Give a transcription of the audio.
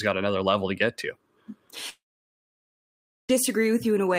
got another level to get to. disagree with you in a